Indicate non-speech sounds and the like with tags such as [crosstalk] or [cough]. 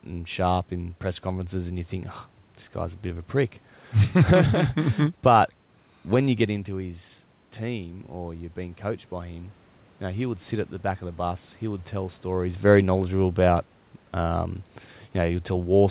and sharp in press conferences, and you think, oh, this guy's a bit of a prick. [laughs] [laughs] but when you get into his team or you're being coached by him, you know, he would sit at the back of the bus. He would tell stories, very knowledgeable about, um, you know, he would tell war